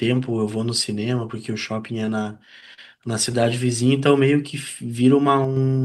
tempo, eu vou no cinema, porque o shopping é na, na cidade vizinha, então meio que f- vira uma, um,